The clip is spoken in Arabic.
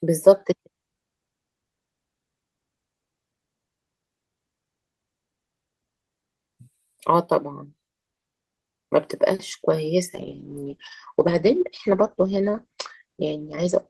بالظبط اه طبعا ما بتبقاش كويسه يعني وبعدين احنا برضو هنا يعني عايزه